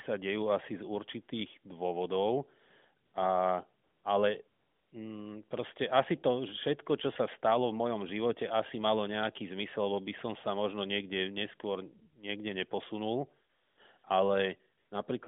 sa dejú asi z určitých dôvodov, a, ale mm, proste asi to všetko, čo sa stalo v mojom živote, asi malo nejaký zmysel, lebo by som sa možno niekde neskôr niekde neposunul, ale napríklad